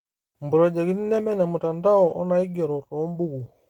Improjekti neme ne mtandao, onaigero toombuku.